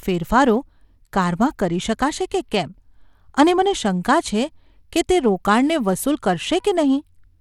ફેરફારો કારમાં કરી શકાશે કે કેમ અને મને શંકા છે કે તે રોકાણને વસૂલ કરશે કે નહીં.